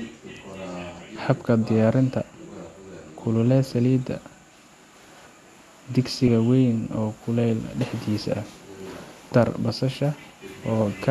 Habka diyaarinta: Ku kululee saliidda sufur weyn oo kuleyl dhexdhexaad ah. Ku dar basasha oo